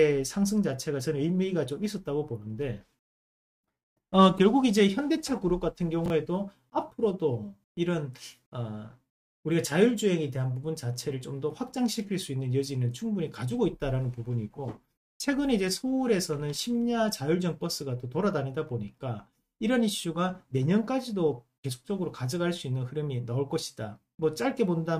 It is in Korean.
상승 자체가 저는 의미가 좀 있었다고 보는데 어, 결국 이제 현대차 그룹 같은 경우에도 앞으로도 이런 어, 우리가 자율주행에 대한 부분 자체를 좀 더 확장시킬 수 있는 여지는 충분히 가지고 있다라는 부분이고 최근 이제 서울에서는 심야 자율주행 버스가 또 돌아다니다 보니까 이런 이슈가 내년까지도 계속적으로 가져갈 수 있는 흐름이 나올 것이다. 뭐 짧게 본다면